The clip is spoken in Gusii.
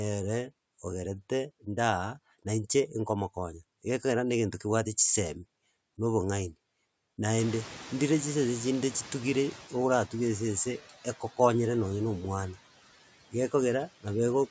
nere ogerete ndaa naiche ngomokonya, gekogera na egento kebwate chisemi na obong'aini. Naende, ndire chinsa chiri chinde chitugire oratuge esese ekokonyere nonye na omwana, igokegera, nabo egoko